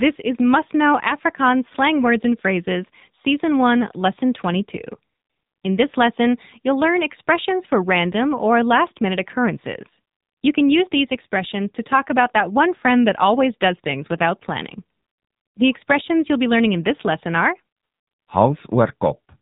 This is Must Know Afrikaans Slang Words and Phrases, Season 1, Lesson 22. In this lesson, you'll learn expressions for random or last minute occurrences. You can use these expressions to talk about that one friend that always does things without planning. The expressions you'll be learning in this lesson are Hals oor kop